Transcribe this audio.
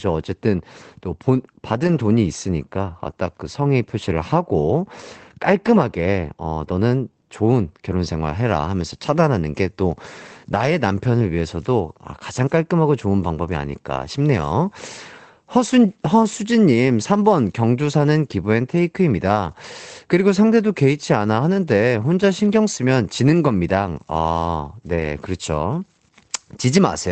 어쨌든 또 본, 받은 돈이 있으니까 아, 어, 딱그 성의 표시를 하고 깔끔하게 어, 너는 좋은 결혼 생활 해라 하면서 차단하는 게 또 나의 남편을 위해서도 아, 가장 깔끔하고 좋은 방법이 아닐까 싶네요. 허순, 허수진님, 3번 경주 사는 기부앤 테이크입니다. 그리고 상대도 개의치 않아 하는데 혼자 신경 쓰면 지는 겁니다. 아, 네, 그렇죠. 지지 마세요.